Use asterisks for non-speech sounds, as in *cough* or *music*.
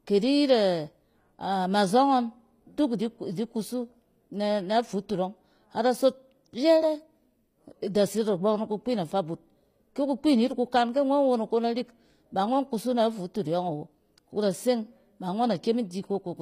Ke idi yet *hesitation* amazↄng ngↄn, duk idi kusu nɛ-nɛ futut ↄng, ada sot jɛrɛ ida se dagbↄng ni kukpin afabut ki kukpin yet kukan ke ngↄn iko na rik, ba ngↄn kusu na futut e yↄng awo ku da seng ba ngↄn da kyem idi ko kiku